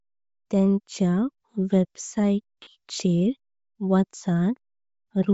तेंच्य वेब्साईट चेर वाचन